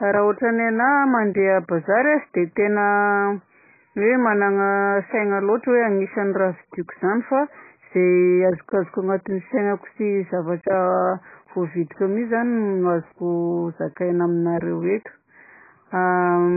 Raha ôtran'ny anahy mandeha a bazary a tsy dia tegna hoe managna saina loatra hoe hanisa ny raha vidiko zany a, fa zay azokazoko agnatin'ny sainako sy zavatra voavidiko eo mi zany no azoko zakaina aminareo eto. A